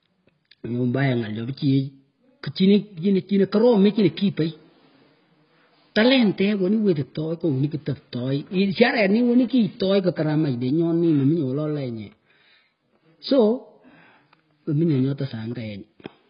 nyoh umbayah ngal chopichiech kchinih ki chi chinah karomech chinah kipay talenteh weni wettah ngoh weni ktoklonjin iishareneih wenih kkitoy kiakaramach lenyonih meminyeh wollo lenyeh so mominyeh nyoh tasah angahenyuh.